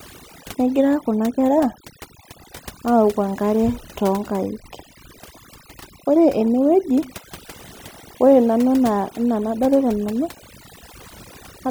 negira kuna kera, auku enkare tonkaik. Ore enewueji, ore nanu anaa enadolita nanu,